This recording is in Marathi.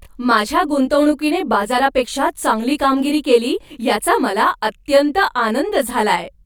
माझ्या गुंतवणुकीने बाजारापेक्षा चांगली कामगिरी केली याचा मला अत्यंत आनंद झालाय.